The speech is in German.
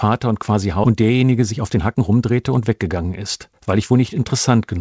Vater und quasi Hausmann und derjenige sich auf den Hacken rumdrehte und weggegangen ist, weil ich wohl nicht interessant